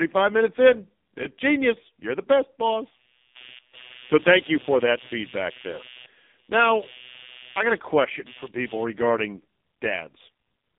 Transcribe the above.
35 minutes in. it genius. You're the best, boss. So thank you for that feedback there. Now, I got a question for people regarding dads.